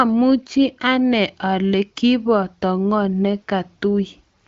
maamuch ani ale kiboto ng'o ne katui